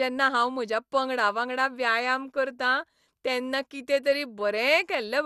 जेन्ना हांव म्हज्या पंगडा वांगडा व्यायाम करतां तेन्ना कितेंतरी बरें केल्लेभशेन